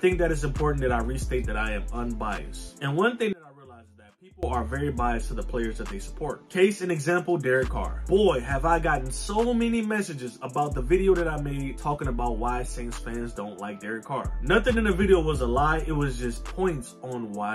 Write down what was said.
think that it's important that I restate that I am unbiased. And one thing that I realize is that people are very biased to the players that they support. Case in example, Derek Carr. Boy, have I gotten so many messages about the video that I made talking about why why Saints fans don't like Derek Carr. Nothing in the video was a lie, it was just points on why